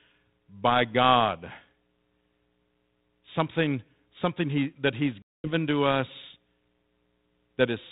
by God, something, something he, that He's given to us that is